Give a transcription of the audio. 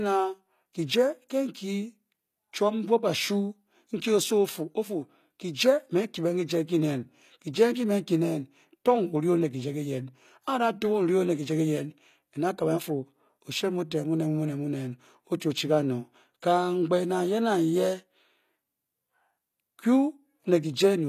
nah, kije ke kyi chuom mbuop kashuu nki osowo o-fuu, o-fuu, kije me n kyi ben kije nki nen kije nki me n kyi nen tong ori oned kije gi-yen, a-ada tong ori-oned kije kiyen, nda kabe n-fuu, oshie muten mu oned mu nen ochi o-chi kanong Kamgbe nangye nangye, kwu ne kije ne